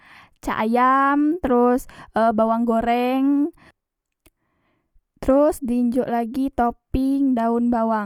cak ayam teros e bawang goreng teros di njok lagi toping daun bawang